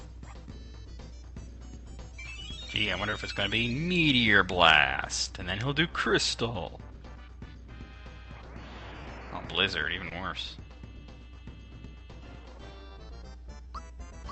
Gee, I wonder if it's gonna be Meteor Blast, and then he'll do Crystal. Blizzard, even worse.